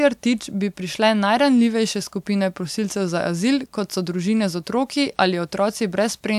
rtič bi prišle najranljivejše skupine prosilcev za azil, kot so družine z otroki ali otroci brez